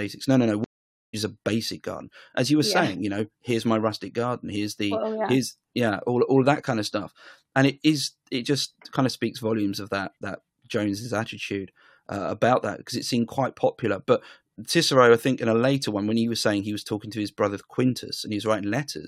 basics no no no what is a basic garden as you were yeah. saying you know here's my rustic garden here's the well, yeah. here's yeah all, all that kind of stuff and it is it just kind of speaks volumes of that that jones's attitude uh, about that because it seemed quite popular but Cicero, I think, in a later one, when he was saying he was talking to his brother Quintus and he was writing letters,